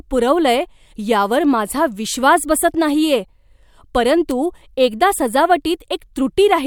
पुरवलंय यावर माझा विश्वास बसत नाहीये, परंतु एकदा सजावटीत एक त्रुटी राहिली